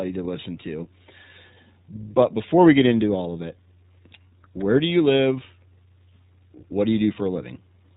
to listen to. But before we get into all of it, where do you live? What do you do for a living?